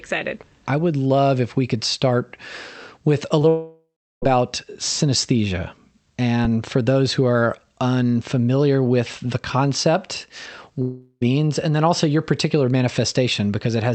excited. I would love if we could start with a little about synesthesia. And for those who are unfamiliar with the concept, what means, and then also your particular manifestation because it has